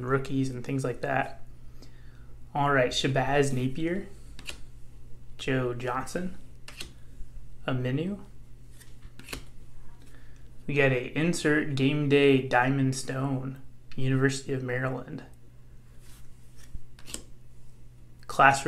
rookies and things like that. All right, Shabazz Napier, Joe Johnson, a menu. We got a insert game day Diamond Stone, University of Maryland. Class